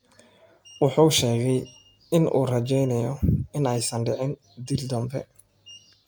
Wuxuu sheegay in uu rajaynayo in aysan dhicin dil dambe.